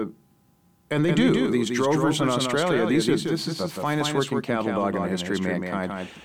and they do. These drovers in Australia, these are this is the finest working cattle dog in the history of mankind.